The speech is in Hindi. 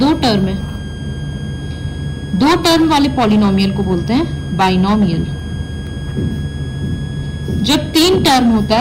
दो टर्म है दो टर्म वाले पॉलिनोमियल को बोलते हैं बाइनोमियल जब तीन टर्म होता है